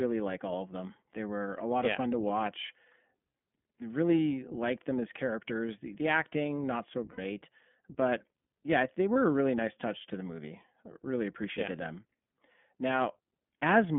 really like all of them. They were a lot of yeah. fun to watch really liked them as characters. The, the acting, not so great, but yeah, they were a really nice touch to the movie. I really appreciated yeah. them. Now, as